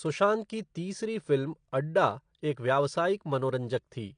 सुशांत की तीसरी फ़िल्म अड्डा एक व्यावसायिक मनोरंजक थी।